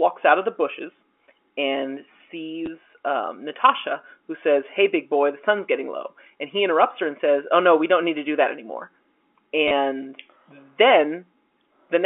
walks out of the bushes and sees um, Natasha, who says, Hey, big boy, the sun's getting low. And he interrupts her and says, Oh, no, we don't need to do that anymore. And then the